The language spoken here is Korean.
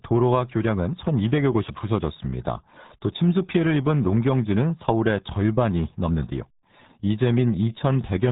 도로와 교량은 1,200여 곳이 부서졌습니다. 또 침수 피해를 입은 농경지는 서울의 절반이 넘는데요. 이재민 2,100여